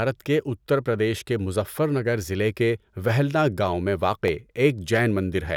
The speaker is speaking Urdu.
بھارت کے اتر پردیش کے مظفر نگر ضلع کے وہلنا گاؤں میں واقع ایک جین مندر ہے۔